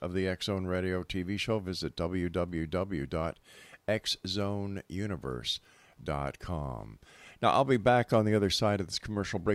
of the X Zone Radio TV show, visit www.xzoneuniverse.com com. Now, I'll be back on the other side of this commercial break